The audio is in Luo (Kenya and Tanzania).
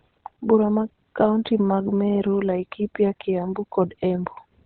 Bura mag kaonti mag Meru, Laikipia, Kiambu kod Embu